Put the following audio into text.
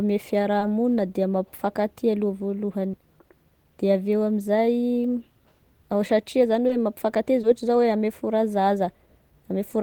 ame fiaraha-moniny da mampifankatia aloa voalohany, de aveo amzay ao satria zany hoe mampifankatia izy, ohatry zao hoe ame fora zaza ame fora